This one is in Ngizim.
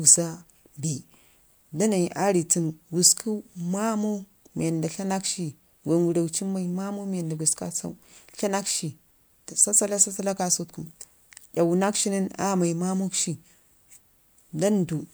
gugza bee. Danai aa rii tunu gusku mamau mii wanda tlanakshi gwam garraucin bai mamau mii wanda gusku kassau tlanakshi sasala, sasala kasu tuku yaawu nakshi nən aa mai mamukshi dandu